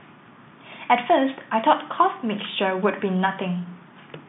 at first I thought cough mixture would be nothing